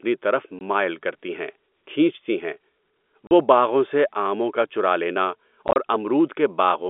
اپنی طرف مائل کرتی ہیں، کھینچتی ہیں - وہ باغوں سے آموں کا چُرا لینا اور امرود کے باغوں